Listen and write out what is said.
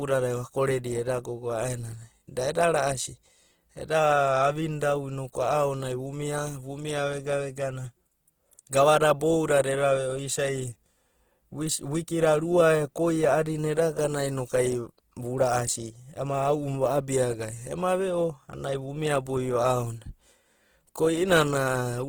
abuda dai vakoredia eda gogo daebabai, eda mia, da eda ra’asi, eda avinada ao nai noku eda mia gegana vegana gava da boudada eda veo naku, at list mi ki da rua e koi eda gana noku vura’asi ema aounai ava abi a gave, rema veo a’anana ai vunia boio a’a aonai, ko i’inana a’anana